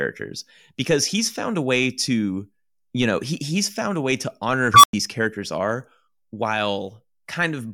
characters because he's found a way to, you know, he, he's found a way to honor these characters are while kind of